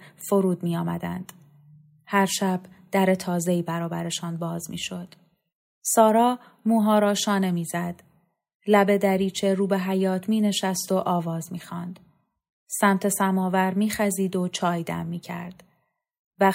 فرود می آمدند. هر شب در تازهی برابرشان باز می شد. سارا موها را شانه می زد. لب دریچه رو به حیات می نشست و آواز می خاند. سمت سماور میخزید و چای دم میکرد. وقتی